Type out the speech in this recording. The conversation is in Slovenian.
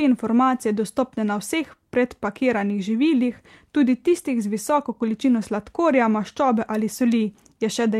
informacije dostopne na vseh predpakiranih živilih, tudi tistih z visoko količino sladkorja, maščobe ali soli, je še